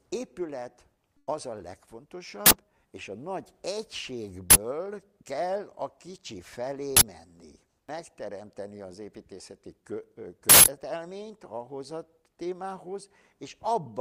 épület az a legfontosabb, és a nagy egységből kell a kicsi felé menni. Megteremteni az építészeti követelményt ahhoz a témához, és abba